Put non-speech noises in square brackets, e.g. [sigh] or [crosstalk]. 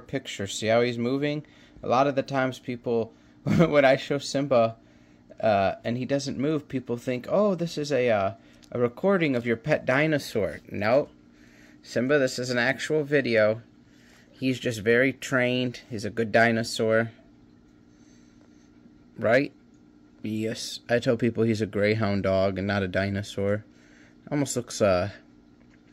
picture. See how he's moving? A lot of the times people, [laughs] when I show Simba uh, and he doesn't move, people think, oh, this is a, uh, a recording of your pet dinosaur. Nope. Simba, this is an actual video. He's just very trained. He's a good dinosaur. Right? Yes, I tell people he's a greyhound dog and not a dinosaur. Almost looks uh